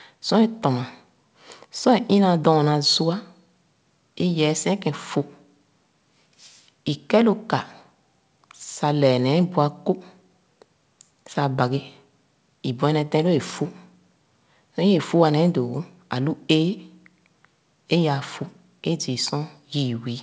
Sor è tɔna, sor è ina dɔɔna zha é i’ee sikēn fōh, ikɛ̄ lō ka sah lɛɛ nee bu akō sah baghi, i bue nee tén lō’e fīh. Sor i’ee fōh aya nee dōō wō, alu éé é l’āā fōh é zii sor yii wii.